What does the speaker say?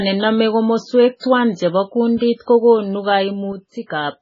nename komoswek twan chebo kundit kogonu kaimutikab